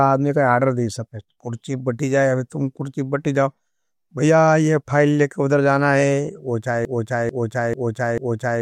भाई कुर्छी बटी जाए, अब तुम कुर्छी बटी जाओ, भाईया ये फाईल लेक वदर जाना है, वो चाहेगा।